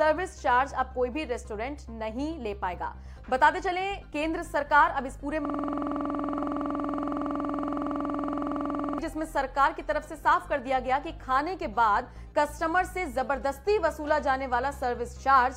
service charge अब कोई भी रेस्टोरेंट नहीं ले पाएगा बताते चले केंद्र सरकार अब इस पूरे जिसमें सरकार की तरफ से साफ कर दिया गया कि खाने के बाद कस्टमर से जबरदस्ती वसूला जाने वाला सर्विस चार्ज